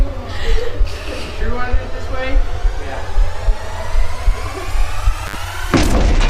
sure you want to do it this way? Yeah.